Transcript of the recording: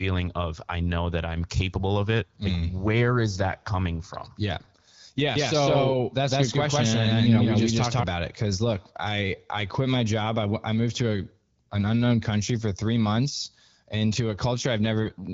feeling of I know that I'm capable of it. Like, mm. Where is that coming from? Yeah. Yeah, so that's a good question, and you know we just talked about it because look, I I quit my job. I, w- I moved to a, an unknown country for three months into a culture I've never,